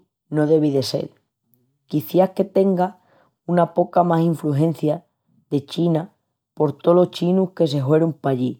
no devi de sel. Quiciás que tenga una poca más infrugencia de China por tolos chinus que se huerun pallí